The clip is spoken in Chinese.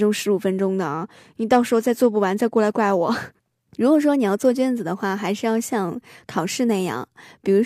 钟、十五分钟的啊！你到时候再做不完再过来怪我。如果说你要做卷子的话，还是要像考试那样，比如